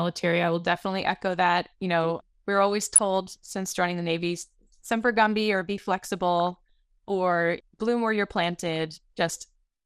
military. I will definitely echo that. You mm. know, we we're always told since joining the Navy, semper gumby or be flexible, or bloom where you're planted. Just